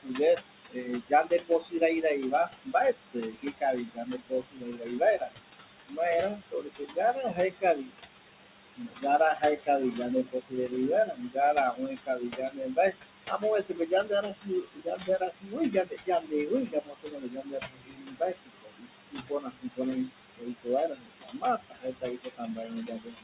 maratuyae yandeposɨ rairaiva, mbaetɨviko ikavi yandeposɨ rairai vaera maera porque ngara jaekavi, ngara jaekavi yandeposɨ rairai vaera, ngara oikavi yande mbae amovecepe yandearajɨvoi, yandevoi yambo tenonde yandearajɨ erei mbaetɨko ipöra jukurai yaiko vaera esa mata jaekavi pota oekavi yande jukuraiyae